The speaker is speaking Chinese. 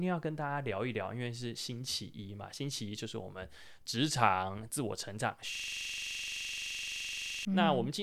天要跟大家聊一聊，因为是星期一嘛，星期一就是我们职场自我成长学那我们今